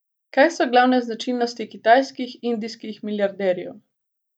Kaj so glavne značilnosti kitajskih, indijskih milijarderjev?